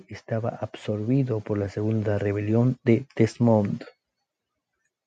estaba absorbido por la Segunda Rebelión de Desmond.